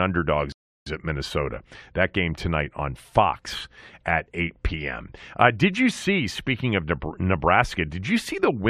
underdogs at Minnesota. That game tonight on Fox at 8 p.m. Uh, did you see, speaking of Nebraska, did you see the